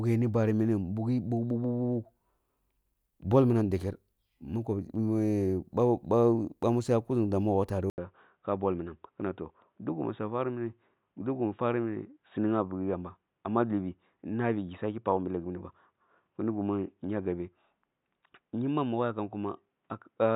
ni bari mini ngyinla wuri kin buk buk buk buk bolminam deker kunda tare ka bol minam kina toh, duk gimi ya fanini mini su nigha eh bugi yamba amma libi su nabi bida saki pak belleh bibada ba. Kyimbam mogho yakam kuma